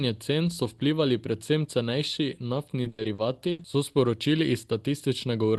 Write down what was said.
cen so vplivali predvsem cenejši naftni derivati, so sporočili iz statističnega